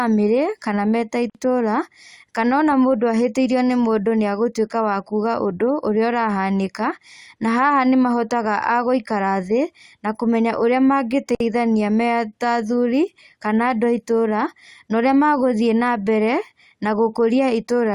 bamĩrĩ kana me ta itũũra kana ona mũndũ ahĩtĩirio nĩ mũndũ nĩ egũtũĩka wa kuga ũndũ ũrĩa ũrahanĩka. Na haha nĩmahotaga agũikara thĩ na kũmenya ũrĩa mangĩteithania me ta athuri kana andũ a itũũra na ũrĩa megũthiĩ na mbere na gũkũria itũũra